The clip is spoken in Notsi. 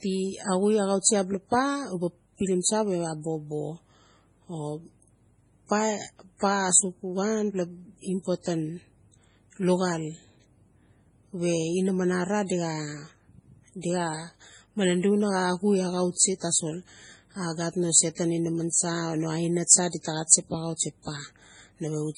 ati axui axautsi abala paa u ba pilim tsa malen a bobo o paa-paa asuk wanpela important luxal we inaman arara di xa di xa malen di we na xui axautsi tasol a gat no certain inaman tsa o no aina tsa di ta xa tsip axautsi paa nawe u